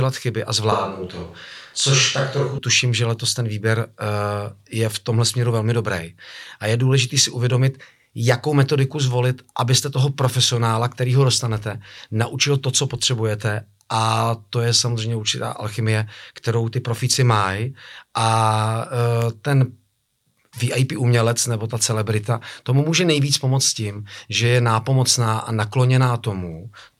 dělat chyby a zvládnou to. Což tak trochu tuším, že letos ten výběr uh, je v tomhle směru velmi dobrý. A je důležité si uvědomit, jakou metodiku zvolit, abyste toho profesionála, který ho dostanete, naučil to, co potřebujete a to je samozřejmě určitá alchymie, kterou ty profici mají. A eh, ten VIP umělec nebo ta celebrita, tomu může nejvíc pomoct tím, že je nápomocná a nakloněná tomu